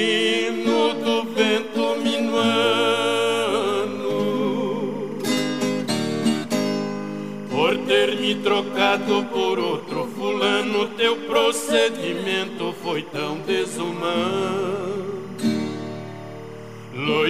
me trocado por outro fulano, teu procedimento foi tão desumano.